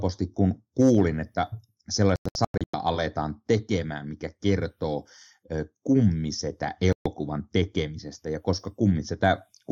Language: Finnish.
helposti, kun kuulin, että sellaista sarjaa aletaan tekemään, mikä kertoo kummisetä elokuvan tekemisestä. Ja koska kummisetä